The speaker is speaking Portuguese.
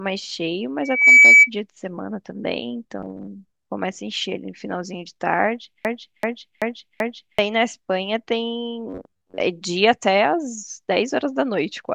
mais cheio, mas acontece dia de semana também, então começa a encher ali no finalzinho de tarde. também na Espanha tem é dia até às 10 horas da noite